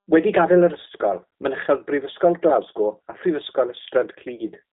Wedi gadael yr ysgol mynychodd Brifysgol Glasgow a Phrifysgol Ystrad Clud.